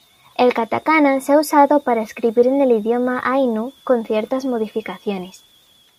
El katakana se ha usado para escribir en el idioma ainu, con ciertas modificaciones.